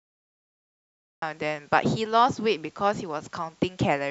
now and then but he lost weight because he was counting calorie